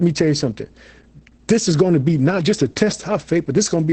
me tell you something. This is going to be not just a test of faith, but this is going to be a